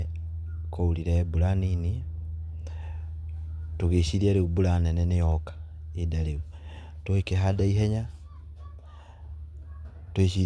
kwaurire mbura nini, tũgĩciria rĩu mbura nene nĩ yoka ihinda rĩu. Tũgĩkĩhanda ihenya, twĩcirĩtie